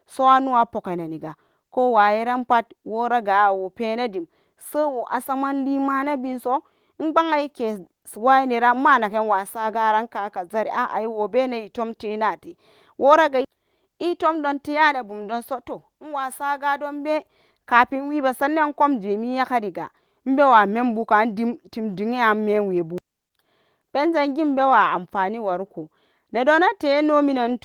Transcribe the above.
Su anu apuganiga kuwayiranpat woraga awopenedim sewo asamen limanebiso inba'an ike waineran manaken wasagaranka kazare a'a iwo benen iwo tumtenate woraga itumdon terani bumdunso, toh iwa saga don be kafin wibasarenen inkum jimi yagariga ibewa membu kadim timdin anno minwebu pen janjin bewa anfani warko nedonete ino minen